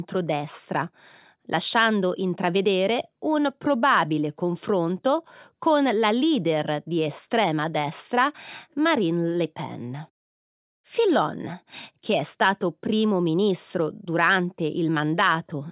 centrodestra, lasciando intravedere un probabile confronto con la leader di estrema destra Marine Le Pen. Fillon, che è stato primo ministro durante il mandato